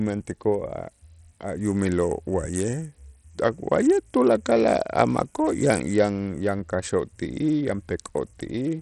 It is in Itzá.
kumentikoo' a' a' yumiloo' wa'ye' tak wa'ye' tulakal a- ajmakoo' yan yan yan kaxoo' ti'ij yan pek'oo' ti'ij